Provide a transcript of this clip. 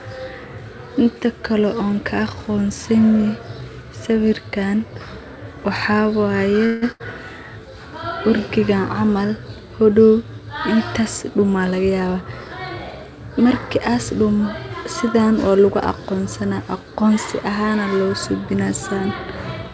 dadka rer miga iman san yahay ariga hodow wudumi karaa marka intu san dumin horteeda aya aqonsi ahan logu sameya tan.